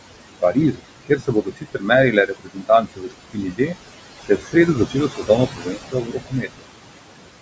V Parizu, kjer se bodo sicer merile reprezentance v skupini D, se je v sredo začelo svetovno prvenstvo v rokometu.